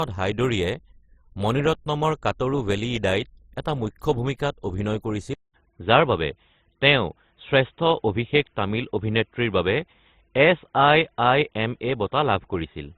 হায়দৰীয়ে মণি ৰত্নমৰ কাতৰু ভেলীয়িদাইত এটা মূখ্য ভূমিকাত অভিনয় কৰিছিল, যাৰ বাবে তেওঁ শ্ৰেষ্ঠ অভিষেক তামিল অভিনেত্ৰীৰ বাবে এছ.আই.আই.এম.এ বঁটা লাভ কৰিছিল।